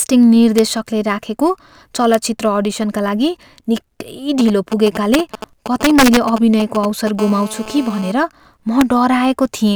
Casting निर्देशकले राखेको चलचित्र अडिसनका लागि निकै ढिलो पुगेकाले कतै मैले अभिनयको अवसर गुमाउँछु कि भनेर म डराएको थिएँ।